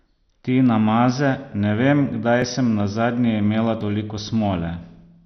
Tina Maze: "Ne vem, kdaj sem nazadnje imela toliko smole.